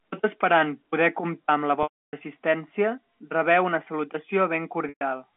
Tot esperant poder comptar amb la assistència, rebeu una salutació ben cordial.